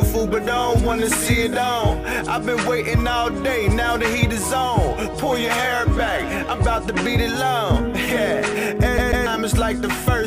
but I don't wanna see it on. I've been waiting all day, now the heat is on. Pull your hair back, I'm about to beat it long. Yeah time is like the first.